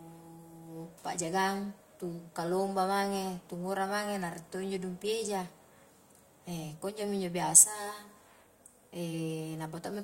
pa'jagang atau tu kalomba mange tu ngura mange na rie todo injo dumpi eja e kunjomi injo biasa nampa to'mi